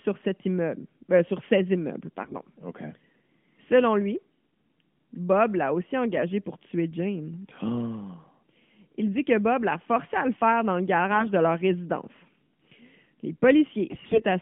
sur cet immeuble, euh, sur 16 immeubles, pardon. OK. Selon lui, Bob l'a aussi engagé pour tuer Jane. Ah. Il dit que Bob l'a forcé à le faire dans le garage de leur résidence. Les policiers, suite à